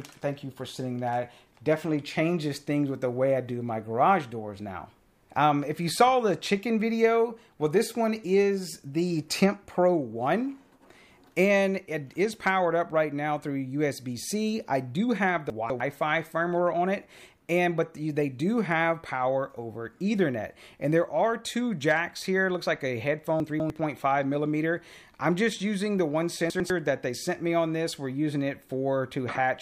Thank you for sending that. Definitely changes things with the way I do my garage doors now. Um, if you saw the chicken video, well, this one is the Temp Pro 1 and it is powered up right now through USB-C. I do have the Wi-Fi firmware on it, and but they do have power over ethernet and there are two jacks here looks like a headphone 3.5 millimeter i'm just using the one sensor that they sent me on this we're using it for to hatch